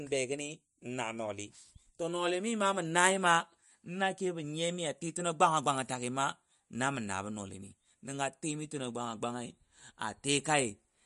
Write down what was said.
be gənɨ n naa nAlɨ nALɨmɨ ma naai na kebə nyiyami, a ɨɨəgo gwanga gwangatagɨ na mənaa bə noɨnɨ. Nənga ɨmɨ tə go gwanga gwangai, a tikai